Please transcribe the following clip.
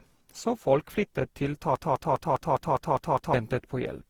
Så folk flyttet til ventet på hjelp.